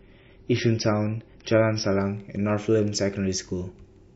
Yishun Town Jalan Salang and Northland Secondary School